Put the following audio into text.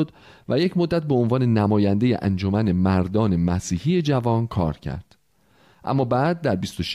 و یک مدت به عنوان نماینده انجمن مردان مسیحی جوان کار کرد. اما بعد در 26